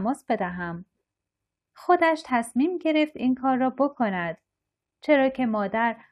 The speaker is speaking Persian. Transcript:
تماس بدهم. خودش تصمیم گرفت این کار را بکند چرا که مادر